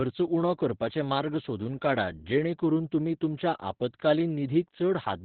खर्च उणो करपाचे मार्ग सोदून काडात जेणे करून तुमी तुमच्या आपत्कालीन निधीक चड